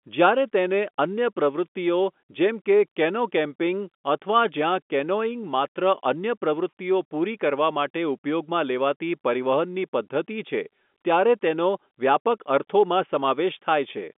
જ્યારે તેને અન્ય પ્રવૃત્તિઓ જેમ કે કેનો કેમ્પિંગ અથવા જ્યાં કેનોઇંગ માત્ર અન્ય પ્રવૃત્તિઓ પૂરી કરવા માટે ઉપયોગમાં લેવાતી પરિવહનની પદ્ધતિ છે, ત્યારે તેનો વ્યાપક અર્થોમાં સમાવેશ થાય છે.